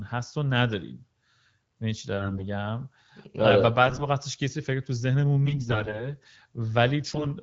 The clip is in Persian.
هست و نداریم من یعنی چی دارم میگم آره. و بعضی موقع هستش کسی فکر تو ذهنمون میگذره ولی چون